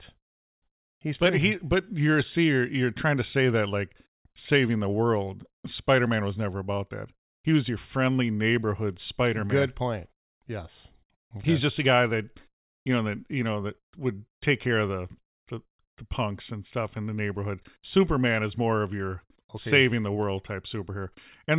he's but he but you're a seer. You're trying to say that like saving the world. Spider Man was never about that. He was your friendly neighborhood Spider Man. Good point. Yes, okay. he's just a guy that you know that you know that would take care of the, the the punks and stuff in the neighborhood. Superman is more of your saving the world type superhero. And